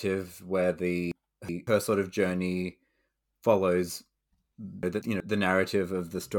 narrative where the her sort of journey follows, you know, the, the narrative of the